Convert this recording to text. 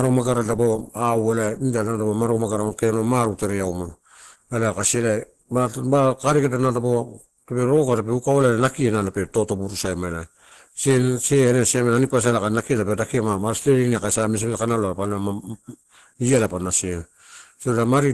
dapaua au elai kee maromagara anamaru tereauma. Ala kasile, ma kakadela nalo dapaua, tape roga tape ukauela naki ela pe totoburu saimalaela e. Sia-sia-siamela ani posa aka nakia tape dakia ma string akasa misamisa alaolo mampa aloina, iala pa nasia. Mari